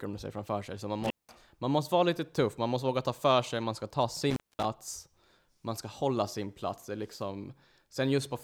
de sig framför sig. Så man måste, man måste vara lite tuff, man måste våga ta för sig, man ska ta sin plats, man ska hålla sin plats. Det är liksom, sen just på